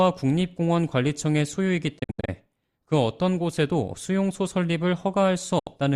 국립공원관리청의 소유이기 때문에 그 어떤 곳에도 수용소 설립을 허가할 수 없다는